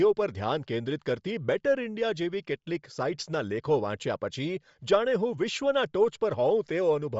પર ધ્યાન કેન્દ્રિત કરતી "બેટર ઇન્ડિયા" જેવી કેટલીક સાઈટ્સના લેખો વાંચ્યા પછી જાણે હું વિશ્વના ટોચ પર હોવ તેવો અનુભવ